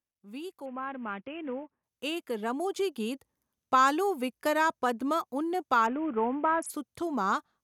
વી. કુમાર માટેનુંં એક રમૂજી ગીત 'પાલુ વિક્કિરા પદ્મ ઉન પાલુ રોમ્બા સુથ્થમા?'